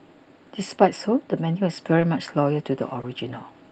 despite so the menu is very much loyal to the original